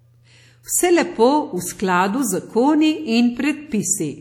Vse lepo v skladu z zakoni in predpisi.